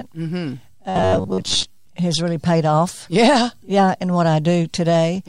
mm-hmm. uh, which has really paid off. Yeah. Yeah, in what I do today.